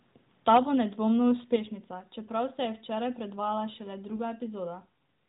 Ta bo nedvomno uspešnica, čeprav se je včeraj predvajala šele druga epizoda.